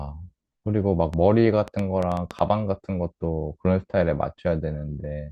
그리고 막 머리 같은 거랑 가방 같은 것도 그런 스타일에 맞춰야 되는데